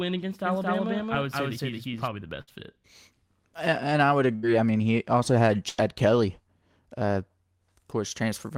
win against Alabama. I would say that he's probably the best fit. And I would agree. I mean, he also had Chad Kelly, uh, of course, transfer